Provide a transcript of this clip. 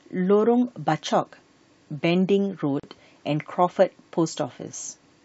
Lorong Bachok Pending Road and Crawford Post Office